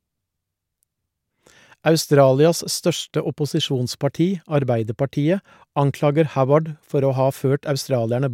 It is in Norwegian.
Australias største opposisjonsparti - Arbeiderpartiet - anklager Howard for å ha ført australierne